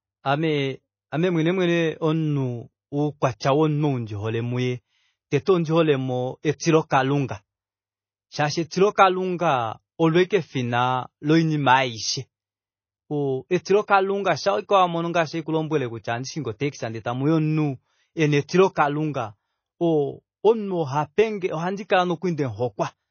ame ame mwene mwene omunhu oukwatya womunhu oo ndiholemo muye tete ondiholemo etilo kalunga shaashi etilokalunga olo ashike efina loinima aaishe oo etilokalunga shaike wamono kutya ngaashi handi kulombwele kutya ohandi shingi otaxi ndee tamuya omunhu ena etilokalunga omunhu oo ohapenge ohandi kala nokuli ndemuhokwa